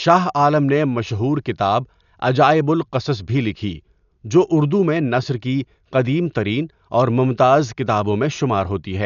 شاہ عالم نے مشہور کتاب عجائب القصص بھی لکھی جو اردو میں نثر کی قدیم ترین اور ممتاز کتابوں میں شمار ہوتی ہے۔